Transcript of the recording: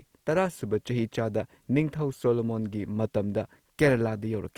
ꯇꯔꯥꯁꯨꯕ ꯆꯍꯤꯆꯥꯗ ꯅꯤꯡꯊꯧ ꯁꯣꯂꯣꯃꯣꯟꯒꯤ ꯃꯇꯝꯗ ꯀꯦꯔꯦꯂꯥꯗ ꯌꯧꯔꯛꯈꯤ꯫